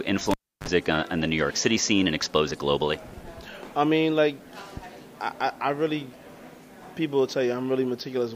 influence music on, on the New York City scene and expose it globally? I mean, like, I, I really, people will tell you I'm really meticulous